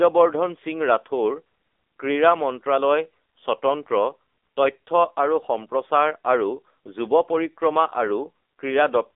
ৰাজ্যবৰ্ধন সিং ৰাথোড়, ক্ৰীড়া মন্ত্ৰালয় স্বতন্ত্ৰ তথ্য আৰু সম্প্ৰচাৰ আৰু যুৱ পৰিক্ৰমা আৰু ক্ৰীড়া